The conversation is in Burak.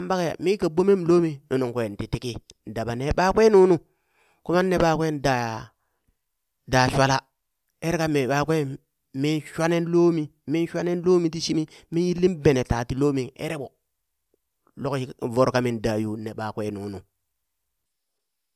ɓakeya mi ka gbomem lomi nnungkwen ti tiki, daɓa ne ɓakwe nunu, kuman nne ɓakwe da da shwala, ere kami ɓakwe min shwanen lomi min shwanen lomi ti shimi, min yili bene taa ti lo ere ɓo, lokoci voro kamin daa yuu nne ɓakwe nu nu.